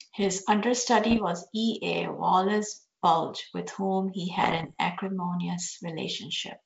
His understudy was E. A. Wallis Budge with whom he had an acrimonious relationship.